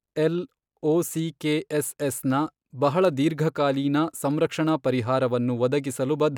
CLOCKSS ನ ಬಹಳ ದೀರ್ಘಕಾಲೀನ ಸಂರಕ್ಷಣಾ ಪರಿಹಾರವನ್ನು ಒದಗಿಸಲು